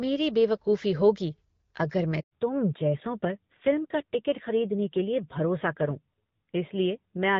मेरी बेवकूफी होगी अगर मैं तुम जैसों पर फिल्म का टिकट खरीदने के लिए भरोसा करूं, इसलिए मैं